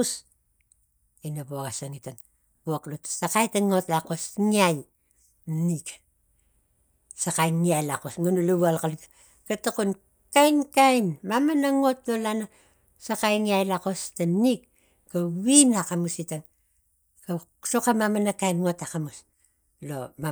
pus ina wok a sangi tang pok tang saxai tang ot lakos ngiai nik saxai ngiai nik. Saxai ngiai lakos nganu lavu akaikalili ga tokon kain kain mamana ol lo lana saxai ngiai lakos ta nik ga win axa musi tang tang soka mamana ot akamus lo